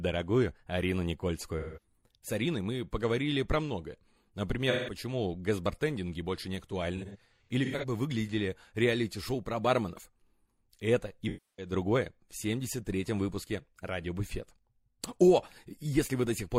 дорогую Арину Никольскую. С Ариной мы поговорили про многое. Например, почему газбартендинги больше не актуальны, или как бы выглядели реалити-шоу про барменов. Это и другое в 73-м выпуске «Радио Буфет». О, если вы до сих пор